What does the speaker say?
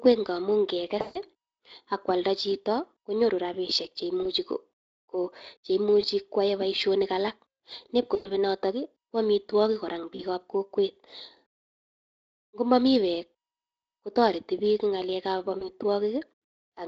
kokwet ngamun ingeges ak kualdaa chito ngonyoru rabisiek cheimuche ko yaaen boishonik alak. Amitwogiik kora en bikab kokwet, ngomomii beek kotoretii biik en ngalek ab amitwogiik ak